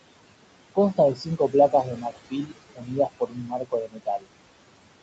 Consta de cinco placas de marfil unidas por un marco de metal.